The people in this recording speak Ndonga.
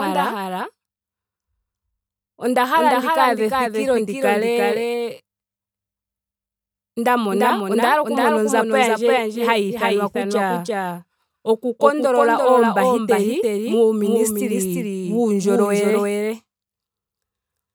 nda hala. onda hala ndikaadhe ethikilo ndi kale nda mona. onda hala oku mona onzapo yandje hayiithanwa kutya oku kondolola oombahiteli muuministeli wuundjolowele.